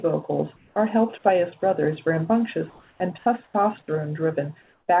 vocals are helped by his brothers' rambunctious and testosterone-driven